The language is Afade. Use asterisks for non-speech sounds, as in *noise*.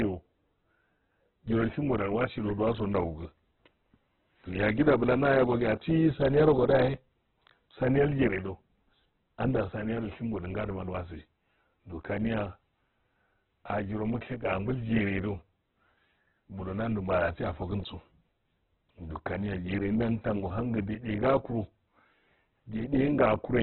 yo jiro ishem go dan ilwasi do duwanse ndougu yagida blandaya go gii asi saniya rogo doyahedo saniyal gere da andah saniyarol ishem gode ngana ilwasi kani *hesitation* yiro mushequ angol giredo blonando masi afoginso kaniya geren daudin mohamdo de diye gokoro dediyi gakoro